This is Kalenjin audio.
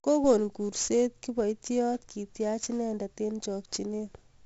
Kokon kurset kiporyotiot kitiach inendet eng chokchinet